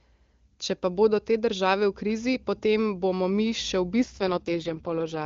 Če pa bodo te države v krizi, potem bomo mi še v bistveno težjem položaju.